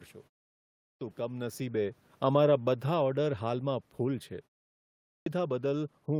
કરશો, કમનસીબે, અમારા બધા ઓર્ડર હાલમાં ફૂલ છે. અસુવિધા બદલ હું